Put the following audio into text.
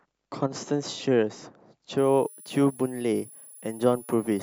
Constance Sheares Chew Chew Boon Lay and John Purvis